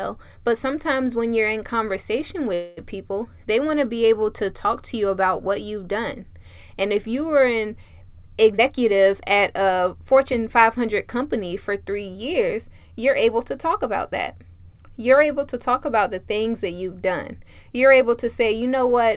But sometimes when you're in conversation with people, they want to be able to talk to you about what you've done. And if you were an executive at a Fortune 500 company for three years, you're able to talk about that. You're able to talk about the things that you've done you're able to say, you know what,